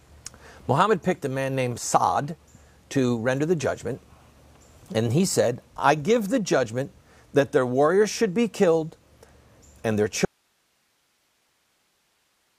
Muhammad picked a man named Saad to render the judgment, and he said, I give the judgment that their warriors should be killed and their children